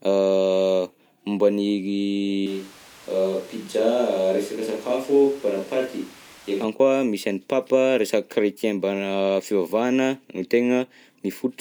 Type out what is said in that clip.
momba ny pizza, resaka sakafo mbana paty, de akagny koa misy an'i Papa resaka chrétien mbana fivavahana ny tena mifototra